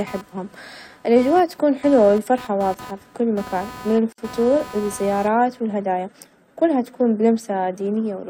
يعطيك شعور بهدوء، وإبداع بنفس الوقت، وتقدر تعبر عن مشاعرك من خلالها ، يعجبني كيف إنها -مهارة- مهارة راقية وتقدري تسوي